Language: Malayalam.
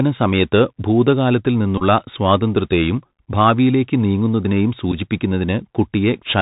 സമയത്ത്, ഭൂതകാലത്തിൽ നിന്നുള്ള സ്വാതന്ത്ര്യത്തെയും ഭാവിയിലേക്ക് നീങ്ങുന്നതിനെയും സൂചിപ്പിക്കുന്നതിന് കുട്ടിയെ